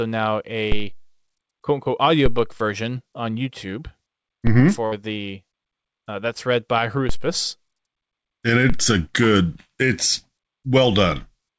now a quote unquote audiobook version on YouTube mm-hmm. for the uh, that's read by Haruspis. And it's a good. It's well done.